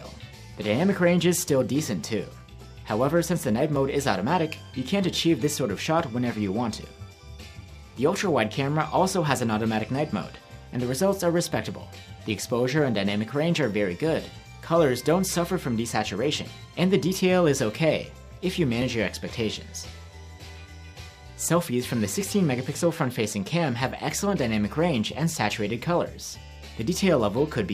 The dynamic range is still decent too. However, since the night mode is automatic, you can't achieve this sort of shot whenever you want to. The ultra-wide camera also has an automatic night mode, and the results are respectable. The exposure and dynamic range are very good, colors don't suffer from desaturation, and the detail is okay, if you manage your expectations. Selfies from the 16 megapixel front-facing cam have excellent dynamic range and saturated colors. The detail level could be